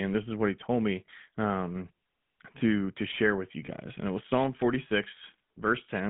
and this is what He told me um, to to share with you guys. And it was Psalm forty six, verse ten,